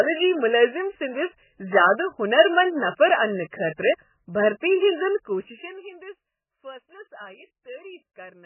ملٲزم سنِٛدس زیادٕ ہنر منٛد نفر انٛنہٕ خٲطرٕ بھرتی ہنزن كوٗششین ہندِس فٲصلس آیہ تعریف كرنہٕ